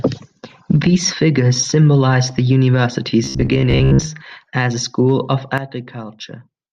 These figures symbolized the university's beginnings as a school of agriculture.